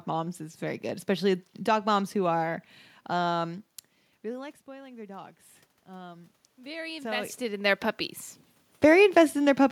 moms is very good, especially dog moms who are um, really like spoiling their dogs. Um, very invested so, in their puppies. Very invested in their puppy's